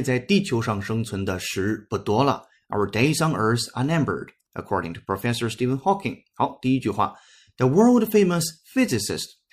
在地球上生存的时日不多了。Our days on Earth are numbered according to Professor Stephen Hawking. 好，第一句话，The world famous physicist